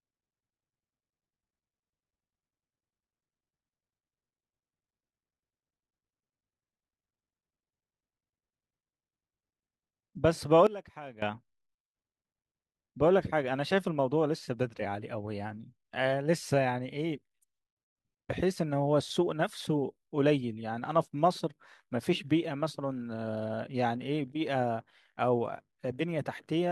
بس بقول لك حاجة بقول لك حاجة انا شايف الموضوع لسه بدري عليه قوي يعني آه لسه يعني ايه بحيث ان هو السوق نفسه قليل يعني انا في مصر ما فيش بيئة مثلا آه يعني ايه بيئة او بنية تحتية